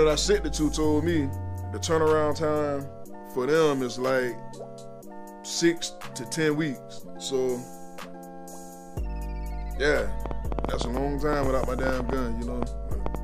that I sent it to told me the turnaround time for them is like six to ten weeks. So, yeah, that's a long time without my damn gun, you know.